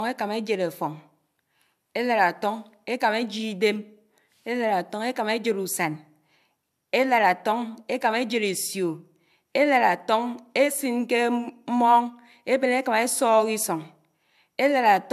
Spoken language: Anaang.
ékámá éséd áfọñ, élád áfọñ ékámá éjídém, élád áfọñ ékámá éséd ùsán, élád áfọñ ékámá éséd ésìoì élád áfọñ